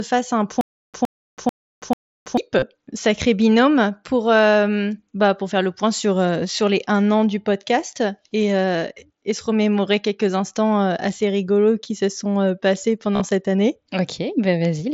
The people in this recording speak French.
fasse un point qu'équipe, sacré binôme, pour bah pour faire le point sur sur les un an du podcast et et se remémorer quelques instants euh, assez rigolos qui se sont euh, passés pendant cette année. Ok, ben vas-y,